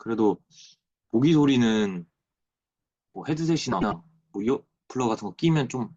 그래도 모기 소리는 뭐 헤드셋이나 뭐 이어플러그 같은 거 끼면 좀